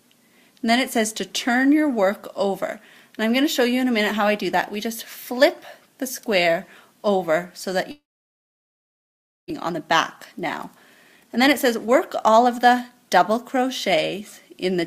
And then it says to turn your work over. And I'm going to show you in a minute how I do that. We just flip the square over so that on the back now. And then it says work all of the double crochets in the